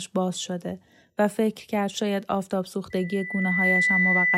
باز شده و فکر کرد شاید آفتاب سوختگی گونه هایش هم موقتا